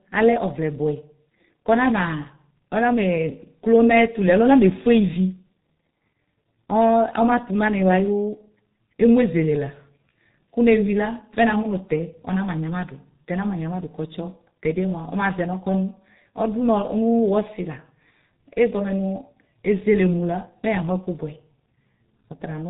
ɔlɛ ɔvlɛ bʋẽ kɔnama klo nʋ ayʋɛtʋli alo ɔname fʋe ̧ivi ɔmatʋnʋ aniɣla yʋ emʋezele la kʋ newi la mɛ namʋnʋ tɛ ɔnama nyama dʋ kɔtsɔ tɛdɩɛ mʋa ɔmazɛnɔ kɔnʋ ɔdʋnɔ nʋ wʋ ɔsila egɔmɛ nʋ ezelemʋ la mɛ yamʋ ɛkʋ bʋɛ ɔtala nʋ